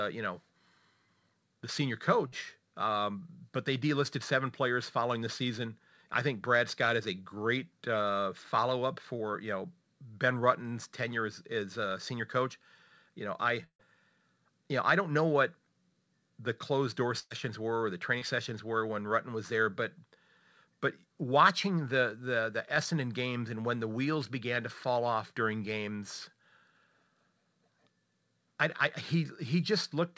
uh, you know the senior coach um, but they delisted seven players following the season. I think Brad Scott is a great uh, follow up for you know Ben Rutten's tenure as, as a senior coach. You know I, you know I don't know what the closed door sessions were or the training sessions were when Rutten was there, but but watching the the the Essendon games and when the wheels began to fall off during games I, I, he he just looked